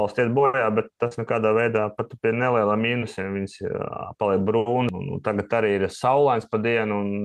apsalsties bojā, bet tas nekādā veidā pat pie nelieliem mīnusiem viņas paliek brūni. Un tagad arī ir saulains pa dienu un